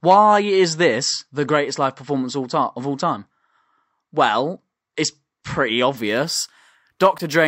why is this the greatest live performance of all, time? Well, it's pretty obvious. Dr. Dre